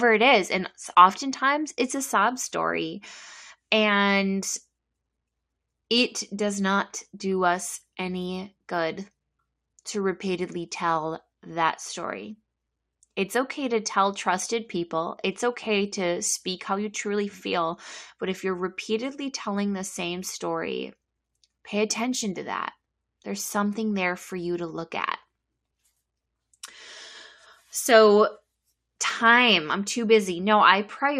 it is. And oftentimes it's a sob story and it does not do us any good to repeatedly tell that story. It's okay to tell trusted people. It's okay to speak how you truly feel. But if you're repeatedly telling the same story, pay attention to that. There's something there for you to look at. So, time, I'm too busy. No, I